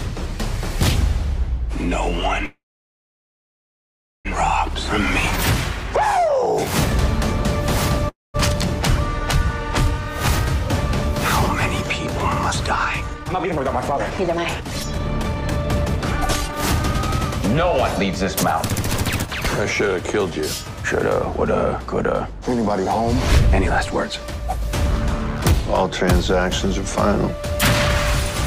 No one robs from me. Woo! How many people must die? I'm not leaving here without my father. Neither am I. No one leaves this mountain I should have killed you. Shoulda, woulda, coulda. Anybody home? Any last words? All transactions are final.